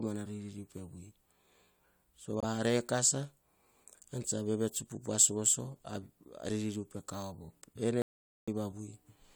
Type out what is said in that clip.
mene kaovo sova ar rekasa ean tsa vets a-aririu pe kaovo. Ene ene